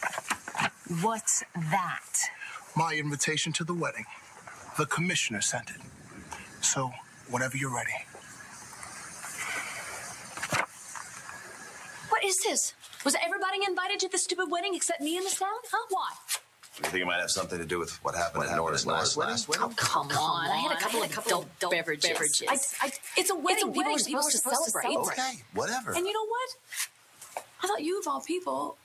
What's that? My invitation to the wedding. The commissioner sent it. So, whenever you're ready. is this? Was everybody invited to the stupid wedding except me and Miss Sally? Huh? Why? You think it might have something to do with what happened at Nora's last wedding? Oh, come on. I had a couple of adult beverages. I, it's a wedding. People are supposed to celebrate. Okay, whatever. And you know what? I thought you, of all people,